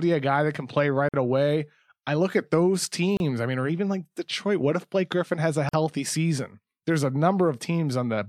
a guy that can play right away. I look at those teams, I mean, or even like Detroit, what if Blake Griffin has a healthy season? There's a number of teams on the